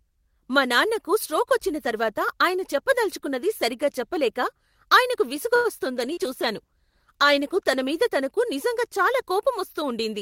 మా నాన్నకు స్ట్రోక్ వచ్చిన తర్వాత ఆయన చెప్పదలచుకున్నది సరిగ్గా చెప్పలేక, ఆయనకు విసుగొస్తోందని చూశాను. ఆయనకు తన మీద తనకు నిజంగా చాలా కోపం వస్తూ ఉండింది.